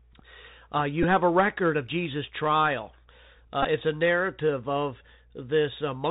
uh, you have a record of Jesus' trial uh, it's a narrative of this uh,